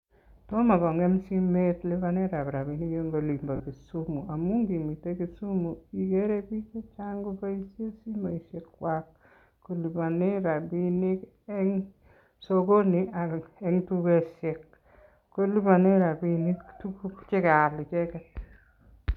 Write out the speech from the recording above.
Tomo kongeem simet lipanetab rabinik en olimbo Kisumu ngamun en Kisumu ikere biik chechang koboishienn simoisiekwak kolipanen rabinik en sokoni ak en tugosiek. kolipanen rabinik tuguuk che kaal icheget